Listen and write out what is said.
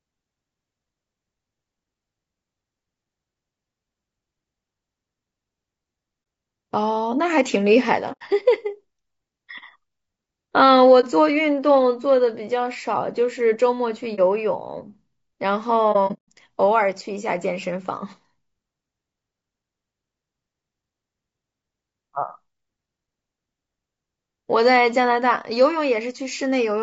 哦，那还挺厉害的。嗯，我做运动做的比较少，就是周末去游泳，然后偶尔去一下健身房。我在加拿大游泳也是去室内游